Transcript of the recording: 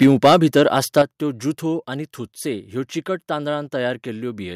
पिवपांभितर आसात त्यो ज़ुथो आनी थुत्से ह्यो चिकट तांदळान तयार केल्ल्यो बियरी.